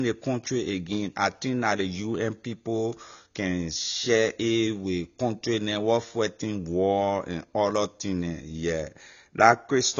ley country again I think la ley un people can share a with ley country neh where fighting war and other thing neh yeah la crystal